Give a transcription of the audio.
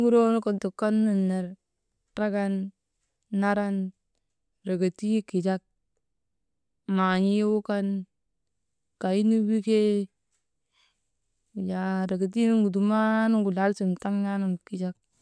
wunduŋuroo nu kok dukan nun ner trakan naran dreketii kijak maan̰ii wuukan keynu wukee, wujaa dreketuu nuŋgu dumnaanuŋgu lal sun taŋ naanuŋgu kijak